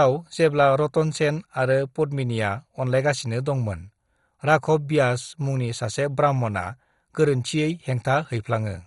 जेब्ला रतन सेन आरो पद्मिनिया अनलायगासिनो दंमोन, राघव ब्यास मुंनि सासे ब्राह्मणआ गोरोन्थियै हेंथा हैफ्लाङो।"